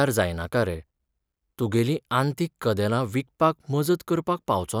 जायनाका रे, तुगेलीं आंतीक कदेलां विकपाक मजत करपाक पावचोना